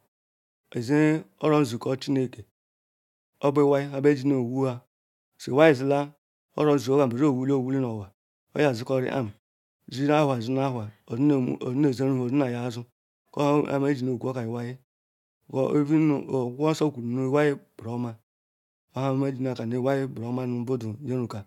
ezi oro-ns ke chinike obu ewia bu eji nu owua, su ewia beuan oronsuko kam be yowulam ovulen nu anwa oya sikoririkpan ji nu aduu du nu ahua ozi ne jinu vuhu odia aya aʒu oya menu su enji okwo oka ewia even nu okwokwo nso kwunu ewia buruoma oha meru me ji na kanu ewia buru oma nu budu nyeruka